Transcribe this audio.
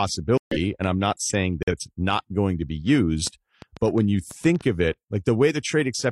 possibility. And I'm not saying that it's not going to be used. But when you think of it, like the way the trade exception